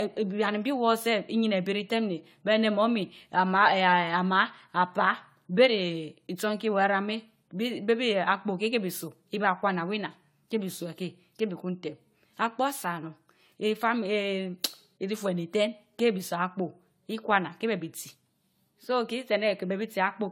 abian bii woor seg iyineh beh ritem neh beh rún eneh mummy, amaa eeean amaa apaa beh reh itson keh wa ram yeh, bii beh bii eeh akpoo keh, keh beh soh. ibaa kwana weh nnaan keh bii soh ekeh, keh bikun tem. Akpo asa onun ee fam eeeh rifuen iten keh bi soh Akpoo ikwana keh beh bii zii. so ki sii eneh keh beh bii tsi akpoo